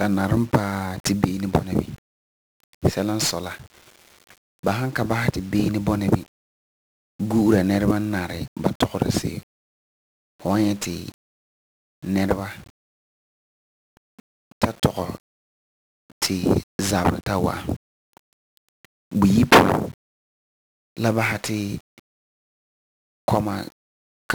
La nari mɛ paa ti beene bɔna bini. Sɛla n sɔi la, ba san ka basɛ ti beene bɔna bini gu'ura nɛreba n nari ba tɔgera se'em, fu wan nyɛ ti nɛreba ta tɔgɛ ti zaberɛ ta wa'am. Buyi ouan, la basɛ ri kɔma